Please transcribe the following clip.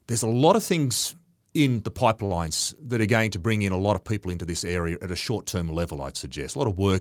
there's a lot of things in the pipelines that are going to bring in a lot of people into this area at a short term level, I'd suggest. A lot of workers